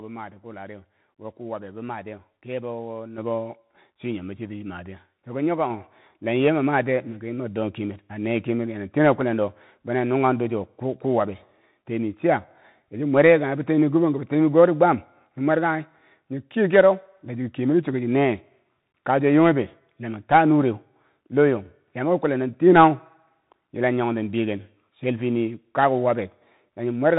chi maati kuu ladiyeu wo kuu wabe bi mayitiyeu kebo wo nubo chwi nyombo che ti timatiyeu choki nyo ka? mi oh, la nye ma matiye? moki mado kemer a neye kemero la nan ten ka kulen do bo na nyi nungkang dor chuko wo kuu wabe, teemi chiya yachi mwerye kanghe bi teemi gubong, bi teemi gori gwam chii mwerkanghi, nyo kiye kero lachiki kemero chi choki chii neye ka chuwa nyoghebe la man ta nureu loyong yami kolendo tenanghu yila nyong ti begen chil fini koku wabe la chi mwerkanghi